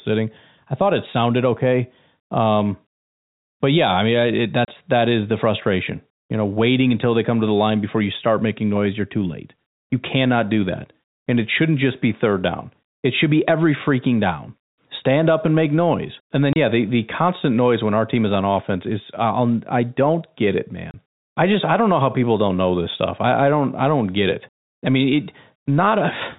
sitting. I thought it sounded okay, um, but yeah, I mean, I, it, that's that is the frustration. You know, waiting until they come to the line before you start making noise, you're too late. You cannot do that, and it shouldn't just be third down. It should be every freaking down. Stand up and make noise, and then yeah, the the constant noise when our team is on offense is uh, I don't get it, man. I just I don't know how people don't know this stuff. I, I don't I don't get it. I mean, it not a.